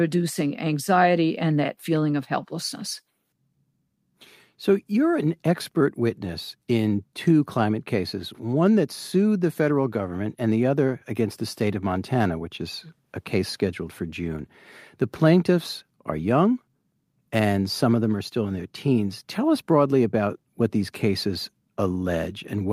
reducing anxiety and that feeling of helplessness. So, you're an expert witness in two climate cases one that sued the federal government, and the other against the state of Montana, which is a case scheduled for June. The plaintiffs are young, and some of them are still in their teens. Tell us broadly about what these cases allege and